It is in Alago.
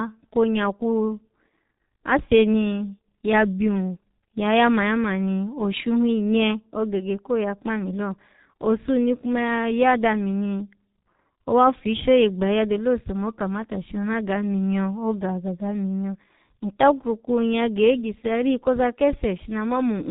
konyakwu. ase i ya byun ya yama yama ni, oshu hin nye, ogege ko ya kpami lo osun ni kuma ya ya dami ni, owa fishi oye gbayayi adole owuso mo okamata shini ona ga minyo, oga gaga minyo ntakurku nyya geye giso, ya riyi koza kese shina ma mun